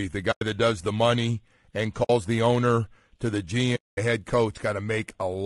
The guy that does the money and calls the owner to the GM the head coach got to make a